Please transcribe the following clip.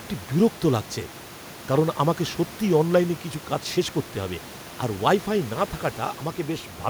একটু বিরক্ত লাগছে কারণ আমাকে সত্যিই অনলাইনে কিছু কাজ শেষ করতে হবে, আর ওয়াইফাই না থাকাটা আমাকে বেশ